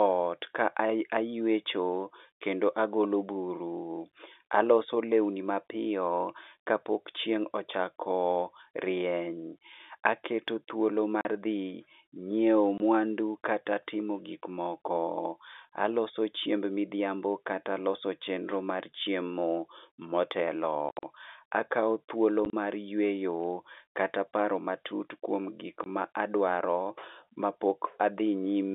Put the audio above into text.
ot ka ayuecho kendo agolo buru. Aloso lewni mapiyo ka pok chieng' ochako rieny. Aketo thuolo mar dhi nyiewo mwandu kata timo gik moko. Aloso chiemb midhiambo kata loso chenro mar chiemo motelo. Akao thuolo mar yueyo kata paro matut kuom gik ma adwaro ma pok adhi nyime